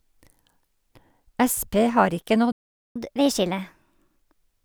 Sp har ikke nådd veiskillet.